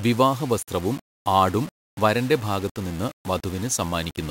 വിവാഹ വസ്ത്രവും 'ആഡും' വരൻ്റെ ഭാഗത്തു നിന്ന് വധുവിന് സമ്മാനിക്കുന്നു.